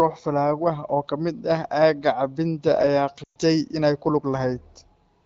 Koox fallaago ah oo ka timid aagga Cabinda ayaa qirtay inay ku lug lahaayeen.